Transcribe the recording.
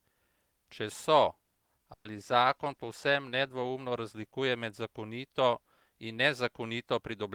Če so, ali zakon povsem nedvoumno razlikuje med zakonito in nezakonito